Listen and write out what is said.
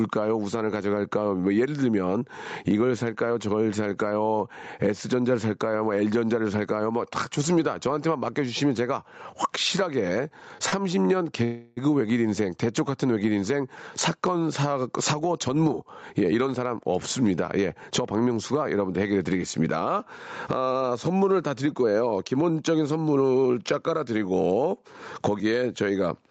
입을까요? 우산을 가져갈까요? 뭐 예를 들면 이걸 살까요? 저걸 살까요? S전자를 살까요? 뭐 L전자를 살까요? 뭐 다 좋습니다. 저한테만 맡겨주시면 제가 확실하게 30년 개그 외길 인생, 대쪽 같은 외길 인생, 사건, 사, 사고, 전무, 예, 이런 사람 없습니다. 예, 저 박명수가 여러분들 해결해 드리겠습니다. 아, 선물을 다 드릴 거예요. 기본적인 선물을 쫙 깔아드리고, 거기에 저희가